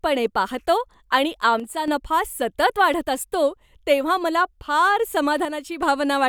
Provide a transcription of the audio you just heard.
पाहतो आणि आमचा नफा सतत वाढत असतो, तेव्हा मला फार समाधानाची भावना